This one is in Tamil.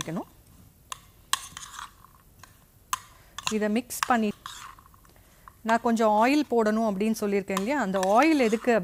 பண்ணிக்கணும் இதை மிக்ஸ் பண்ணிவிட்டு நான் கொஞ்சம் ஆயில் போடணும் அப்படின்னு சொல்லியிருக்கேன் இல்லையா அந்த ஆயில் எதுக்கு